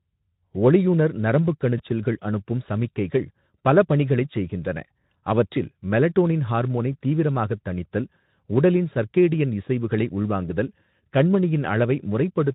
ஒளியுணர் நரம்புக்கணுச் செல்கள் அனுப்பும் சமிக்கைகள் பல பணிகளைச் செய்கின்றன, அவற்றில் மெலடோனின் ஹார்மோனை தீவிரமாகத் தணித்தல், உடலின் சர்கேடியன் இசைவுகளை உள்வாங்குதல், கண்மணியின் அளவை முறைப்படுத்துதல்